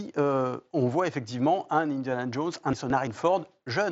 euh, on voit effectivement un Indiana Jones, un Harrison Ford jeune.